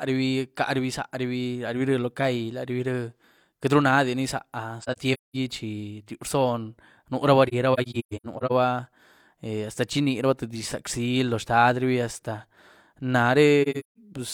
zárabi, rcarabi zárabi, larabi rïée lo caí, larabi rïée, queity runadini za-za tyiem gí chi ryu rzon nuraba ríeraba gyié, nuraba hasta chi inyeraba tïé dizh zac rzily loóh xtadrubi, hasta, nareh puz